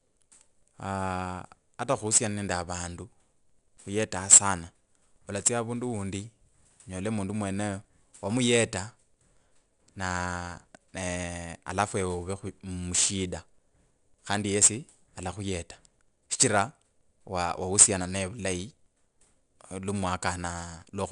ata khuhusiana nende avandu khuyeta sana alatsya avandu undi onyole mundu mwenoyo wamuyeta na aa ne alafu ewe khu mushida khandi yesi alakhuyeta shichira wa wahusiana ninaye vulayi lumwakana lwa